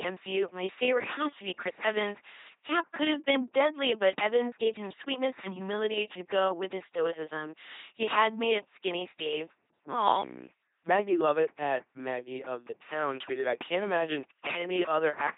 MCU. My favorite has to be Chris Evans. Cap could have been deadly, but Evans gave him sweetness and humility to go with his stoicism. He had me at Skinny Steve. Oh, mm. Maggie Lovett at Maggie of the Town tweeted, I can't imagine any other actor